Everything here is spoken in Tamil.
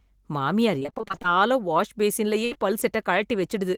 மாமியார் எப்ப பாத்தாலும் வாஷ் பேசின்லயே பல் செட்டக் கழட்டி வெச்சுடுது.